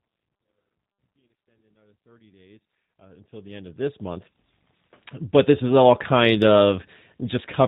guidelines are being extended another 30 days uh, until the end of this month but this is all kind of just